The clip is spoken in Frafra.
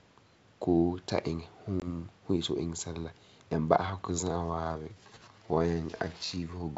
koo ta iŋɛ fu n yeti fu iŋɛ sɛla la and ba'asegɔ za'a waabi fu wan nyaŋɛ achieve fu